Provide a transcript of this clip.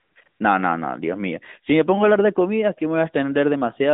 No, no, no, Dios mío. Si me pongo a hablar de comida, aquí me voy a extender demasiado,